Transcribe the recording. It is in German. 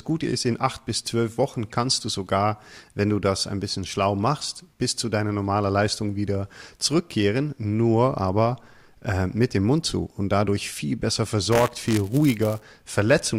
Gute ist, in acht bis zwölf Wochen kannst du sogar, wenn du das ein bisschen schlau machst, bis zu deiner normalen Leistung wieder zurückkehren, nur aber äh, mit dem Mund zu und dadurch viel besser versorgt, viel ruhiger, verletzungsfreier.